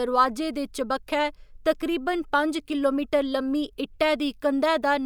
दरोआजे दे चबक्खै तकरीबन पंज किलोमीटर लम्मी इट्टै दी कंधै दा